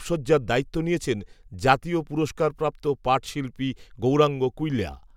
মণ্ডপসজ্জার দায়িত্ব নিয়েছেন জাতীয় পুরস্কারপ্রাপ্ত পাটশিল্পী, গৌরাঙ্গ কূইল্যা